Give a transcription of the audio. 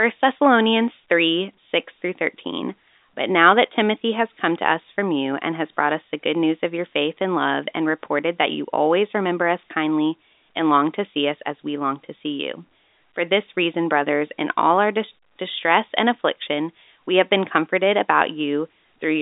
1 Thessalonians 3 6 through 13. But now that Timothy has come to us from you and has brought us the good news of your faith and love, and reported that you always remember us kindly and long to see us as we long to see you. For this reason, brothers, in all our dis- distress and affliction, we have been comforted about you through your